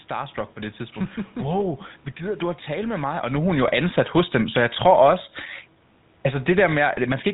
starstruck på det tidspunkt. wow, gider du at tale med mig? Og nu er hun jo ansat hos dem, så jeg tror også, altså det der med, man skal